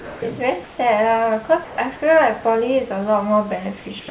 is very sad lah cause I feel like poly is a lot more beneficial